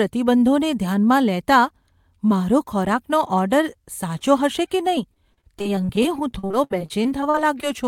પ્રતિબંધોને ધ્યાનમાં લેતા, મારો ખોરાકનો ઓર્ડર સાચો હશે કે નહીં તે અંગે હું થોડો બેચેન થવા લાગ્યો